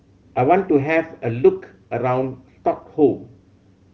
I want to have a look around Stockholm